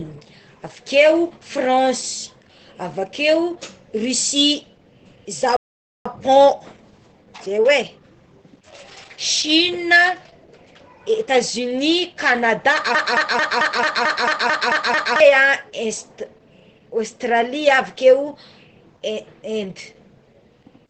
avekeo a France, Russie, Japon oé, China, Etats Unis, Kanada, Korea e, Aostralia, avakeo Indy,